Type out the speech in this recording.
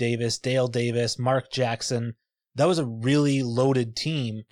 Davis, Dale Davis, Mark Jackson. That was a really loaded team,